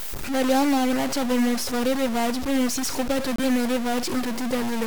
Velja namreč, če bomo ustvarili več, bomo vsi skupaj tudi imeli več in tudi delili